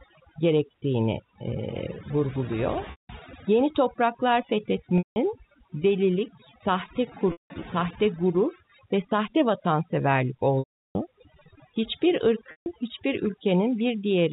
gerektiğini e, vurguluyor. Yeni topraklar fethetmenin delilik, sahte kur, sahte gurur ve sahte vatanseverlik olduğunu hiçbir ırkın, hiçbir ülkenin bir